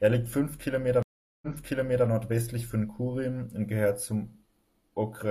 Er liegt fünf Kilometer nordwestlich von Kouřim und gehört zum Okres